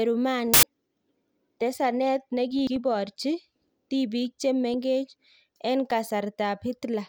Ujerumani; Tesanet nekikiborchi tipiik chemengen en kasartab hitler